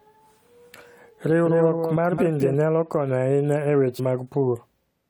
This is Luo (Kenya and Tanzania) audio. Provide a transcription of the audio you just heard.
Riwruok mar pinje nyalo konyo ahinya e weche mag pur.